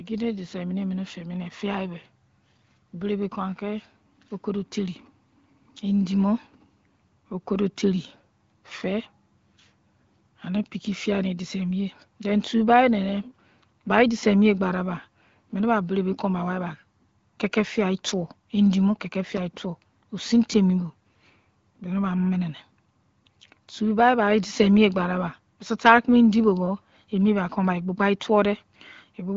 me beribe kou aki okudo teri indi mo ten fer ani pibi fingar ediseninge then tuo bai mimine pai beribe bai ediseni bada ba emmini kou aki kekefijai tuwo indi mo keike fiyai turo osun tema bo emini ba minine enbai bai edieeninge gba deibac bis, farukemii indi bo kpo war egbigbai tawudai